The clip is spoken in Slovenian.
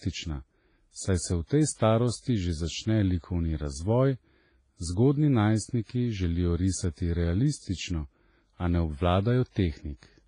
saj se v tej starosti že začne likovni razvoj, zgodnji najstniki želijo risati realistično, a ne obvladajo tehnik.